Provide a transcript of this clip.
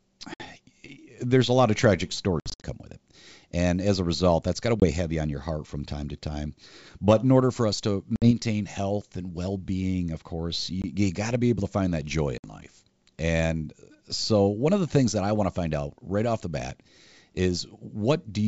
there's a lot of tragic stories that come with it. And as a result, that's got to weigh heavy on your heart from time to time. But in order for us to maintain health and well being, of course, you, you got to be able to find that joy in life. And so, one of the things that I want to find out right off the bat is what do